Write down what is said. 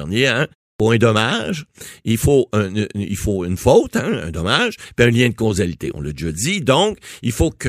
Bernier, hein, il faut un dommage, il faut, il faut une faute, hein, un dommage, puis un lien de causalité. On l'a déjà dit. Donc, il faut que